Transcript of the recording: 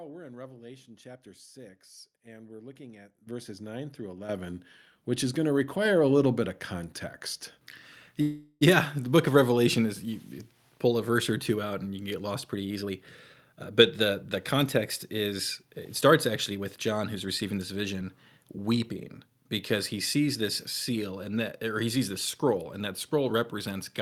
we're in Revelation chapter 6, and we're looking at verses 9 through 11, which is going to require a little bit of context. Yeah, the book of Revelation is you, you pull a verse or two out and you can get lost pretty easily. Uh, but the the context is it starts actually with John who's receiving this vision weeping because he sees this seal and that or he sees this scroll and that scroll represents